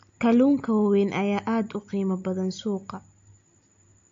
Kalluunka waaweyn ayaa aad uga qiimo badan suuqa.